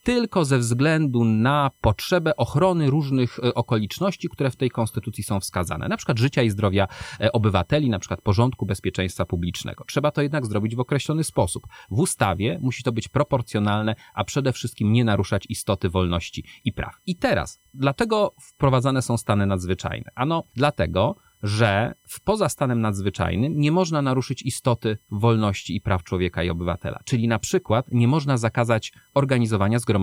tylko ze względu na potrzebę ochrony różnych e, okoliczności, które w tej konstytucji są wskazane, na przykład życia i zdrowia e, obywateli, na przykład porządku bezpieczeństwa publicznego. Trzeba to jednak zrobić w określony sposób. W ustawie musi to być proporcjonalne, a przede wszystkim nie naruszać istoty wolności i praw. I teraz, dlaczego wprowadzane są stany nadzwyczajne? Ano dlatego, że w poza stanem nadzwyczajnym nie można naruszyć istoty wolności i praw człowieka i obywatela. Czyli na przykład nie można zakazać organizowania zgromadzeń